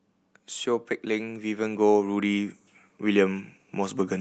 Seow Peck Leng Vivien Goh Rudy William Mosbergen